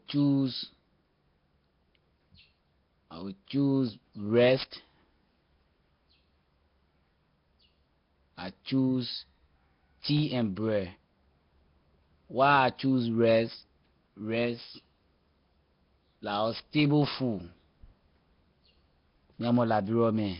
choose I will choose rice I choose tea and bread. why I choose rice, rice la our stable food. you know am a liberia man